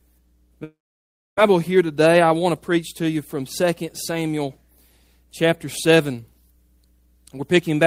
But Bible here today, I want to preach to you from 2 Samuel chapter 7. We're picking